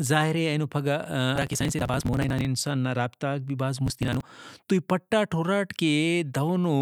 ظاہرے اینو پھگہ ہراکہ سائنس اے دا بھاز مونا ہنانے انسان نا رابطہ غاک بھاز مُستی ہنانو توای پٹاٹ ہُراٹ کہ دہنو